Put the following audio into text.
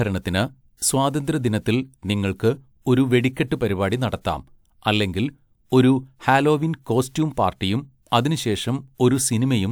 ഉദാഹരണത്തിന്, സ്വാതന്ത്ര്യദിനത്തിൽ നിങ്ങൾക്ക് ഒരു വെടിക്കെട്ട് പരിപാടി നടത്താം അല്ലെങ്കിൽ ഒരു ഹാലോവീൻ കോസ്റ്റ്യൂം പാർട്ടിയും അതിനുശേഷം ഒരു സിനിമയും